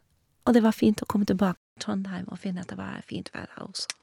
Og det var fint å komme tilbake til Trondheim og finne at det var fint vær her også.